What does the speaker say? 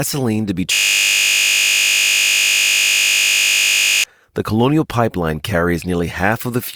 gasoline to be The Colonial Pipeline carries nearly half of the